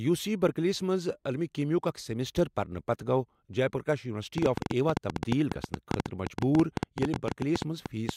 U C بٔرکلیےہس منٛز عٔلۍمہِ کیٖمِیاہُک اَکھ سیٚمِسٹر پرنہٕ پتہٕ گوٚو Jay Prakash university of Iowa تبدیٖل گَژھنہٕ خٲطرٕ مجبوٗر، ییٚلہِ بٔرکٮ۪لیےہس منٛز فیٖس